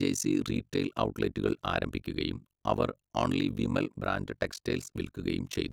Franchise retail ഔട്ട്ലെറ്റുകൾ ആരംഭിക്കുകയും, അവർ 'ഒൺലി വിമൽ' ബ്രാൻഡ് ടെക്സ്റ്റൈൽസ് വിൽക്കുകയും ചെയ്തു.